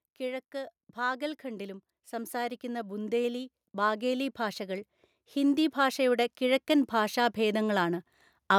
കിഴക്ക് ഭാഗെൽഖണ്ഡിലും സംസാരിക്കുന്ന ബുന്ദേലി, ബാഗേലി ഭാഷകൾ; ഹിന്ദി ഭാഷയുടെ കിഴക്കൻ ഭാഷാഭേദങ്ങളാണ്,